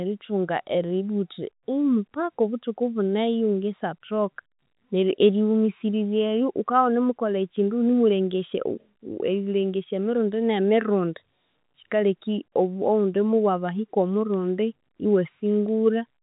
n'erithunga eribugha wuthi mupaka obuthuku buneyo ngisathoka, neryo eriwumisirizya eryo wukabya iwunemukolha ekindu iwunemulengesya erilhengesya emirundi n'emirundi kikalheka obu owundi iwabahikwa owundi murundi iwasingura,